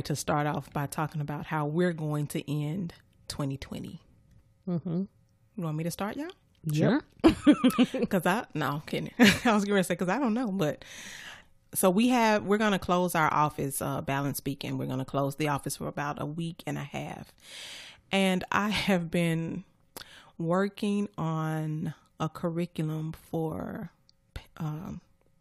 to start off by talking about how we're going to end 2020. Mm-hmm. You want me to start, y'all? Sure. Because I no I'm kidding. I was gonna say because I don't know, but so we have we're gonna close our office. Uh, balance speaking, we're gonna close the office for about a week and a half, and I have been working on a curriculum for um,